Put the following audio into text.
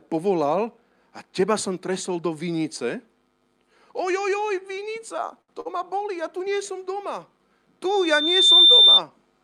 povolal a teba som tresol do vinice. Oj, oj, oj, vinica, to ma boli, ja tu nie som doma tu, ja nie som doma.